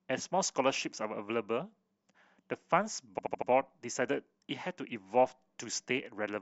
as more scholarships are available the fund's board decided it had to evolve to stay relevant